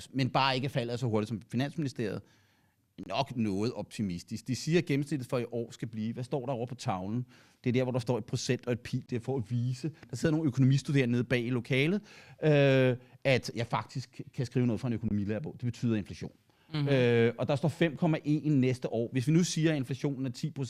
men bare ikke falder så hurtigt som Finansministeriet. Nok noget optimistisk. De siger, at gennemsnittet for i år skal blive, hvad står der over på tavlen? Det er der, hvor der står et procent og et pi, det er for at vise. Der sidder nogle økonomistuderende nede bag i lokalet, øh, at jeg faktisk kan skrive noget fra en økonomilærebog. Det betyder inflation. Mm-hmm. Øh, og der står 5,1 næste år. Hvis vi nu siger, at inflationen er 10%